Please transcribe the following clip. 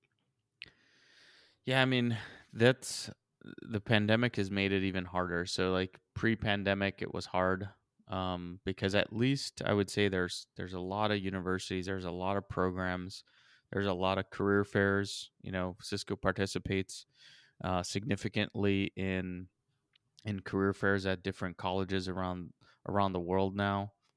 Yeah, I mean, that's the pandemic has made it even harder. So like pre-pandemic it was hard um, because at least I would say there's there's a lot of universities, there's a lot of programs, there's a lot of career fairs. You know, Cisco participates uh, significantly in in career fairs at different colleges around around the world now,